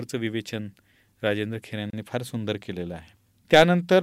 विवेचन राजेंद्र खेऱ्यांनी फार सुंदर केलेलं आहे त्यानंतर